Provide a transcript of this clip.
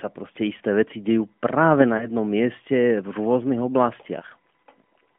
proste isté veci dejú práve na jednom mieste v rôznych oblastiach. E,